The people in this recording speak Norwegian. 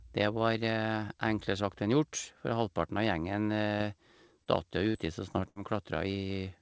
Det var enklere sagt enn gjort, for halvparten av gjengen datt jo uti så snart dem klatra i